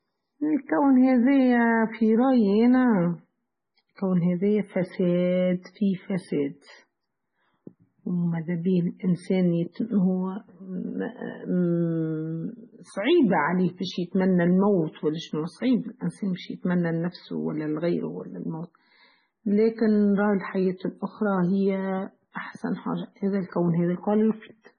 الكون هاذايا في رأي أنا الكون هاذايا فسااااااد في فساد و ماذا بيا الإنسان يتنو هو ممممم صعيبه عليه بيش يتمنى الموت ويش صعيبه الإنسان بيش يتمنى لنفسه ولا لغيره للموت لاكن راي الحياة الأخرى هى أحسن حاجه لذا الكون هاذا الكون.....